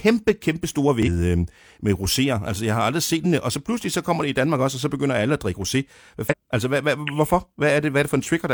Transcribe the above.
kæmpe, kæmpe store med, øh, med roséer. Altså, jeg har aldrig set lignende. Og så pludselig så kommer det i Danmark også, og så begynder alle at drikke rosé. Hvad Altså, hvad, hvad, hvorfor? Hvad er, det, hvad er det for en trigger, der,